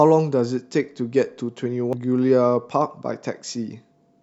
long does it take to get to TwentyOne Angullia Park by taxi